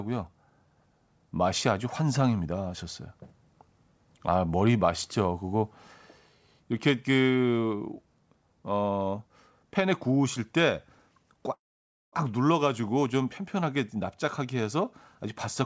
맛이 아주 환상입니다 하셨어요. 아 머리 맛있죠. 그거 이렇게 그 어 팬에 구우실 때 꽉 눌러가지고 좀 편편하게 납작하게 해서 아주 바싹